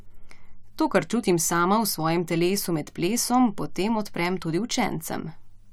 To, kar čutim sama, v svojem telesu med plesom, potem odprem tudi učencem.